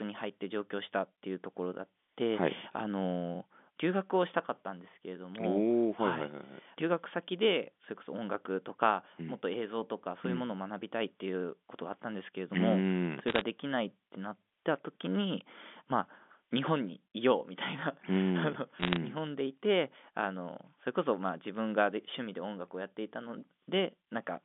に入って上京したっていうところだって、あのー留学をしたかったんですけれども、はい留学先でそれこそ音楽とか、うん、もっと映像とかそういうものを学びたいっていうことがあったんですけれども、うん、それができないってなった時にまあ日本にいようみたいな、あの、うん、日本でいてあのそれこそまあ自分がで趣味で音楽をやっていたのでなんか